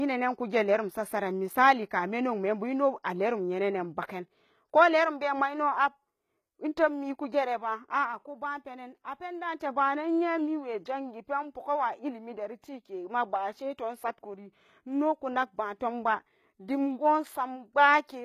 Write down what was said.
yinanan kugeyinan lerum sasageran misali ka menyaw membu ino alerum yenenen baken ko lerum bema ino itubmi kugere ba'an a'a kubapeneu apendate banan iye miwe jangipen pogawa ilimi deri tike mabashe satkuri inokunag batumba dimgosam bgake